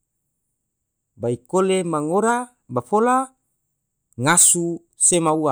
baikole mangora ma fola ngasu sema ua.